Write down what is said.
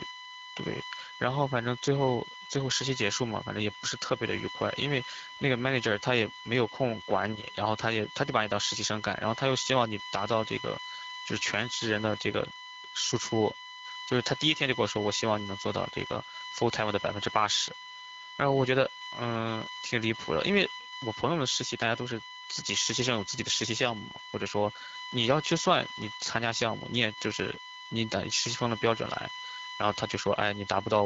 对，然后反正最后最后实习结束嘛，反正也不是特别的愉快，因为那个 manager 他也没有空管你，然后他也他就把你当实习生干，然后他又希望你达到这个就是全职人的这个输出，就是他第一天就跟我说，我希望你能做到这个 full time 的百分之八十，然后我觉得，嗯，挺离谱的，因为我朋友们实习，大家都是自己实习生有自己的实习项目嘛，或者说你要就算你参加项目，你也就是你得实习生的标准来，然后他就说，哎，你达不到